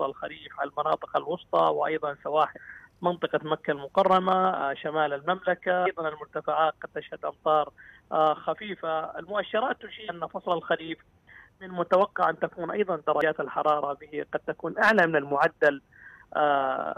الخريف على المناطق الوسطى وايضا سواحل منطقة مكة المكرمة آه، شمال المملكة أيضا المرتفعات قد تشهد أمطار خفيفة المؤشرات تشير أن فصل الخريف من المتوقع أن تكون أيضا درجات الحرارة به قد تكون أعلى من المعدل